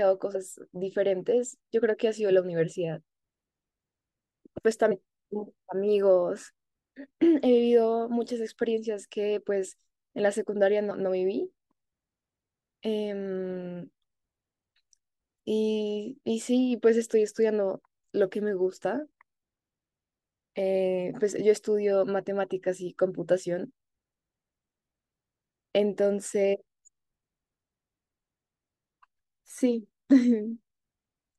cosas diferentes, yo creo que ha sido la universidad. Pues también he tenido amigos he vivido muchas experiencias que pues en la secundaria no, no viví. Em, y, y sí, pues estoy estudiando lo que me gusta. Eh, pues yo estudio matemáticas y computación. Entonces, sí, sí,